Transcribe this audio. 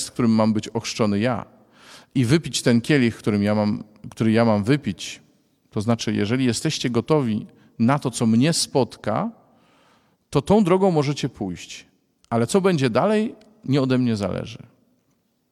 którym mam być ochrzczony ja, i wypić ten kielich, którym ja mam, który ja mam wypić, to znaczy, jeżeli jesteście gotowi na to, co mnie spotka, to tą drogą możecie pójść. Ale co będzie dalej, nie ode mnie zależy.